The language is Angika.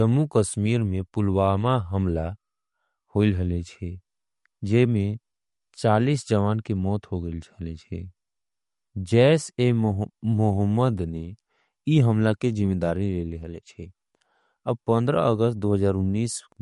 जमु कस्मीर में पुलवामा हमला होयल हले जे में जवान के मौत होगेल हले जैसे मौहमद ने इह हमला के जिमेंदारे लेले हले जे अब अगस्त